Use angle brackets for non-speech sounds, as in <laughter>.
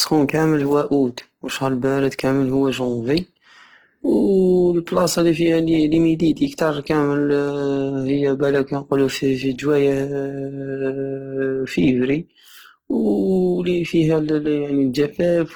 السخون كامل هو اوت وشهر البارد كامل هو جانفي و <hesitation> البلاصة في الميديتي كتر كامل <hesitation> هي بالاك نقلك فيفي جوايه تردد فيفري ولي فيها الجفاف